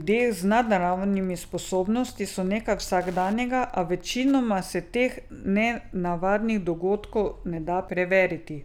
ljudeh z nadnaravnimi sposobnostmi so nekaj vsakdanjega, a večinoma se teh nenavadnih dogodkov ne da preveriti.